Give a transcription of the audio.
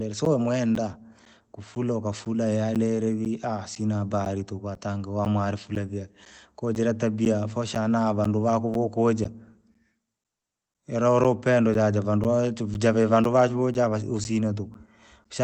somwenda, kufula ukufula yaani ili vii sina habari tuku watanga uvamwari fule vee, koo jira tabia fosha na vantu vako vuukuja. Ila uli upendo jaa javandu jave vandu vaa juu java usina tuku,